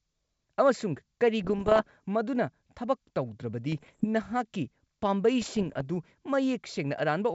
ꯑꯃꯁꯨꯡ ꯀꯔꯤꯒꯨꯝꯕ ꯃꯗꯨꯅ ꯊꯕꯛ ꯇꯧꯗ꯭ꯔꯕꯗꯤ ꯅꯍꯥꯛꯀꯤ ꯄꯥꯝꯕꯩꯁꯤꯡ ꯑꯗꯨ ꯃꯌꯦꯛ ꯁꯦꯡꯅ ꯑꯔꯥꯟꯕ